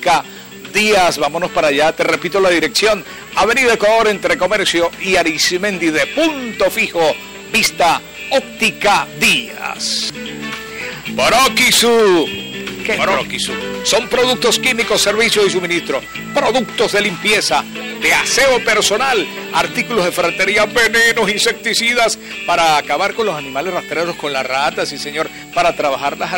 Díaz. Vámonos para allá, te repito la dirección. Avenida Ecuador, entre Comercio y Arismendi, de punto fijo vista óptica Díaz. para Barokisu. Son productos químicos, servicios y suministros, productos de limpieza, de aseo personal, artículos de ferretería, venenos, insecticidas, para acabar con los animales rastreros, con las ratas, y señor, para trabajar la